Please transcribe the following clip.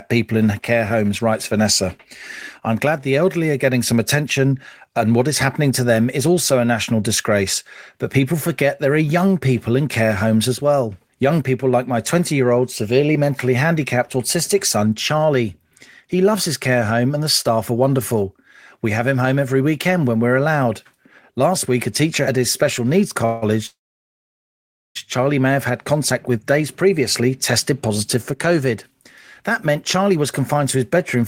people in care homes, writes Vanessa. I'm glad the elderly are getting some attention, and what is happening to them is also a national disgrace. But people forget there are young people in care homes as well. Young people like my 20 year old, severely mentally handicapped autistic son, Charlie. He loves his care home, and the staff are wonderful. We have him home every weekend when we're allowed. Last week, a teacher at his special needs college, Charlie may have had contact with days previously, tested positive for COVID. That meant Charlie was confined to his bedroom